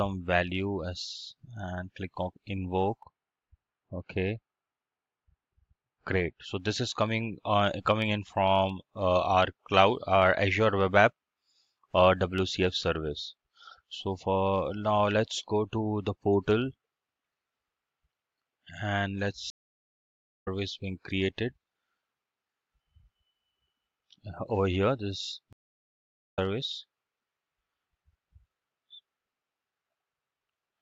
some value as and click on invoke okay great so this is coming uh, coming in from uh, our cloud our azure web app or uh, wcf service so for now let's go to the portal and let's see service being created over oh, here this service